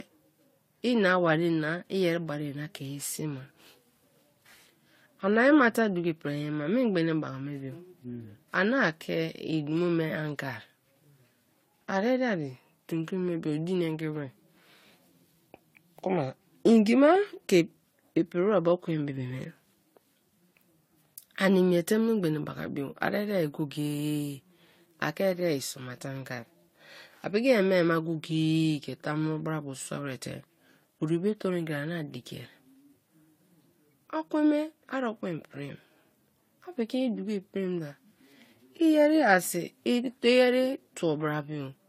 ina wai re na i ere barie na ke ye si ma aniea ma te a duko ipria ma a na ke i dumo me anga, a re ria ye tomkri me bu i din nengi wer kuma n-gi ma ke ipri wer be ekwen bibi me ani miete memgbe-ne baka bio a ereria go-go-e a ke ere ria-ye so ma te anga a piki i a mie ba go-go-e ke tamuno bra bo sua wer te ori be tor ngeri ana dikia; ekwen me ari ekwen i prim a piki duko i prim that i ere tuo bra bio,